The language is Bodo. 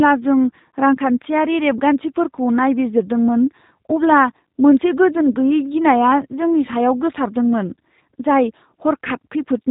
जों रांखान्थियारि रेबगान्थिफोरखौ नायबिजिरदोंमोन, अब्ला मोनसे गोजोनगैयै गिनाया जोंनि सायाव गोसारदोंमोन, जाय हर्खाब खैफोदनि